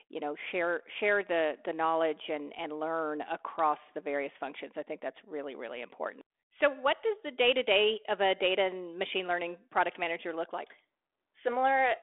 you know, share share the the knowledge and and learn across the various functions. I think that's really really important. So, what does the day to day of a data and machine learning product manager look like? similar